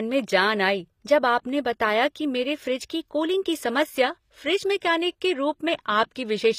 में जान आई जब आपने बताया कि मेरे फ़्रिज की कूलिंग की समस्या फ़्रिज मैकेनिक के रूप में आपकी